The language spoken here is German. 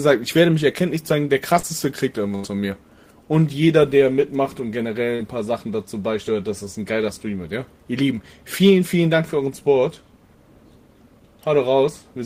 gesagt, ich werde mich erkenntlich zeigen, der krasseste kriegt irgendwas von mir und jeder, der mitmacht und generell ein paar Sachen dazu beisteuert, dass es ein geiler Stream wird, ja? Ihr Lieben, vielen, vielen Dank für euren Support. Haut raus, wir